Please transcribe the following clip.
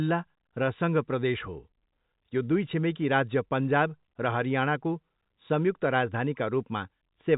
जिल्ला र सङ्घ प्रदेश हो। यो दुई छिमेकी राज्य पन्जाब र हरियाणाको संयुक्त राजधानीका रूपमा